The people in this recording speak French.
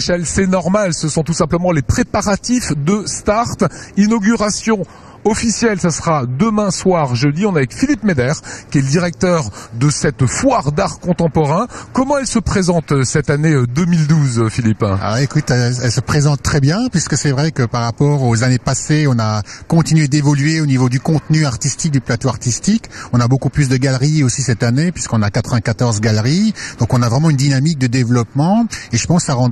échelles. C'est normal. Ce sont tout simplement les préparatifs de start, inauguration officiel, ça sera demain soir, jeudi. On est avec Philippe Médère, qui est le directeur de cette foire d'art contemporain. Comment elle se présente euh, cette année 2012, euh, euh, Philippe ah, Écoute, elle, se présente très bien, puisque c'est vrai que par rapport aux années passées, on a continué d'évoluer au niveau du contenu artistique, du plateau artistique. On a beaucoup plus de galeries aussi cette année, puisqu'on a 94 galeries. Donc on a vraiment une dynamique de développement, et je pense que ça rendra